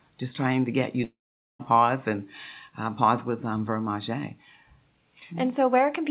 just trying to get you pause, and uh, pause with um, And so, where can